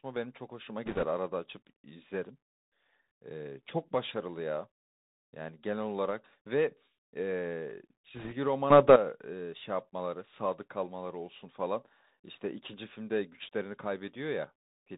benim çok hoşuma gider. Arada açıp izlerim. Ee, çok başarılı ya. Yani genel olarak ve e, çizgi romana da e, şey yapmaları, sadık kalmaları olsun falan. İşte ikinci filmde güçlerini kaybediyor ya